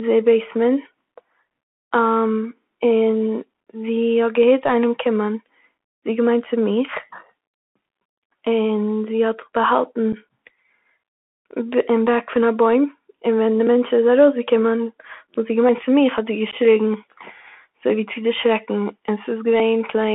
אונזער בעיסמענט, און זי האט געהערט איינעם קומען, זי האט געמיינט ס'איז מיך, און זי האט זיך באהאלטן אין בעק פון א בוים, און ווען דער מענטש איז ארויסגעקומען האט זי געמיינט ס'איז מיך האט זי געשריגן אזויווי צו דערשרעקן, און ס'איז געווען פלעין